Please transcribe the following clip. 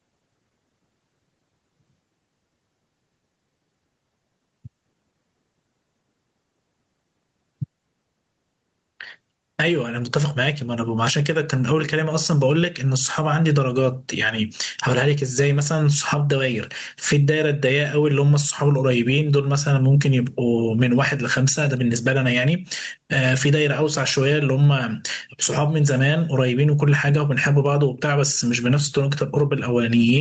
ايوه انا متفق معاكي ما انا ما عشان كده كان اول كلام اصلا بقول لك ان الصحاب عندي درجات يعني هقولها لك ازاي مثلا صحاب دوائر في الدايره الضيقه قوي اللي هم الصحاب القريبين دول مثلا ممكن يبقوا من واحد لخمسه ده بالنسبه لي انا يعني آه في دايره اوسع شويه اللي هم صحاب من زمان قريبين وكل حاجه وبنحب بعض وبتاع بس مش بنفس درجه القرب الاولانيين